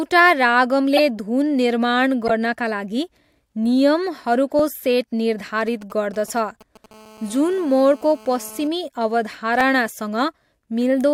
एउटा रागमले धुन निर्माण गर्नाका लागि नियमहरूको सेट निर्धारित गर्दछ, जुन मोडको पश्चिमी अवधारणासँग